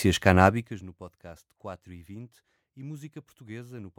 canábicas no podcast 4 e 20 e música portuguesa no